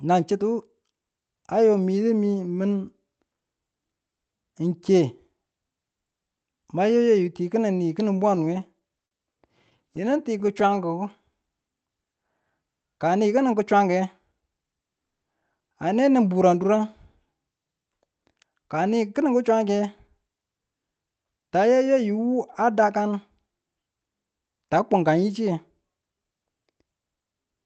Nan chitu a yo mi yidi me min ng ke, ma yayeyu ng ti kinni ni kinin bwanu yinu ng ti ku chankuku. Ka ni kinin ku chankukang nge, a ne nin buran durange kani kinin chanku nge ta ya yeyu wu a dakan ta kunka yichi ye